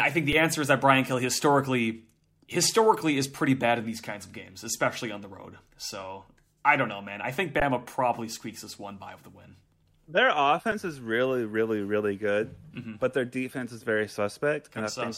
I think the answer is that Brian Kelly historically historically is pretty bad in these kinds of games, especially on the road. So I don't know, man. I think Bama probably squeaks this one by with the win. Their offense is really, really, really good, mm-hmm. but their defense is very suspect. And, I think